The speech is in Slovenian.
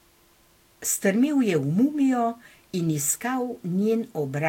Strmel je v mumijo in iskal njen obraz